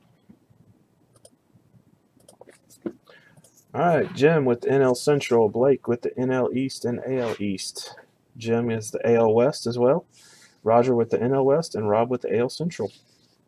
All right, Jim with NL Central, Blake with the NL East and AL East. Jim is the AL West as well. Roger with the NL West and Rob with the AL Central.